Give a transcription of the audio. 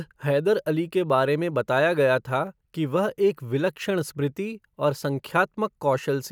हैदर अली के बारे में बताया गया था कि वह एक विलक्षण स्मृति और संख्यात्मक कौशल